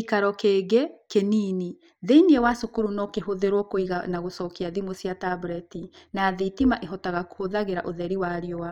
Gĩikaro kĩngĩ (kĩnini) thĩinĩ wa cukuru no kĩhũthĩrũo kũiga na gũcokia thimu cia tablet, na thitima ĩhotaga kũhũthagĩra ũtheri wa riũa.